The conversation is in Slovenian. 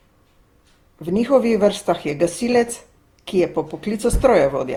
V njihovih vrstah je gasilec, ki je po poklicu strojevodja!